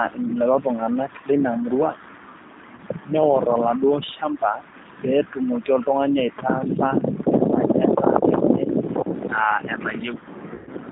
lelo tunganak leina murua, neor oladuo shampa pee etumoki oltungani ataasa esajata eney enayieu.